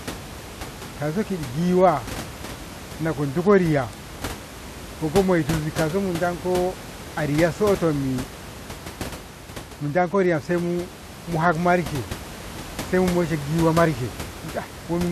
kausi kiti giwa na ko nduko riya goko moitu kauso mudanko a riya sotommi, mudanko riya saimu hak marshe saimu moishe giwa marshe kiti ah wansi